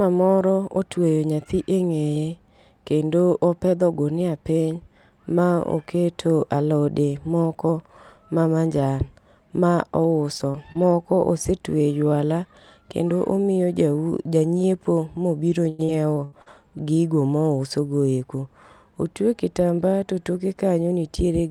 moro otweyo nyathi eng'eye, kendo opedho ogunia piny kendo oketo alode moko mamajan ma ouyo moko osetueyo e jwala kendo omiyo janyiepo ma obiro nyiewo gigo ma ouso go eko. Otueyo kitamba to toke kanyo nitiere